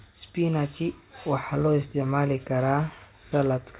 Spinachi waxay loo isticmaali karaa saladka